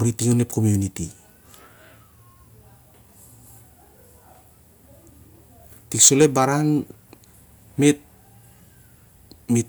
ting onep kominity tik salo ep baran mit